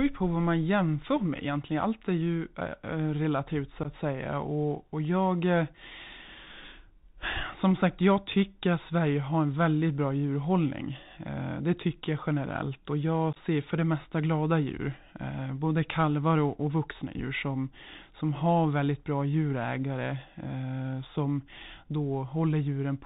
ju på vad man jämför med egentligen. Allt är ju eh, eh, relativt så att säga och, och jag eh, som sagt, jag tycker att Sverige har en väldigt bra djurhållning. Det tycker jag generellt och jag ser för det mesta glada djur. Eh, både kalvar och, och, vuxna djur som, som har väldigt bra djurägare eh, som då håller djuren